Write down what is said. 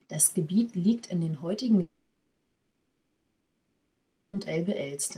Das Gebiet liegt in den heutigen und Elbe-Elster.